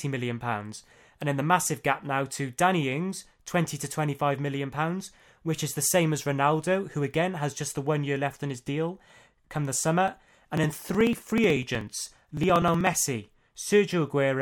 million pounds and then the massive gap now to Danny Ings, 20 to 25 million pounds, which is the same as Ronaldo, who again has just the one year left on his deal come the summer, and then three free agents, Lionel Messi, Sergio Aguero,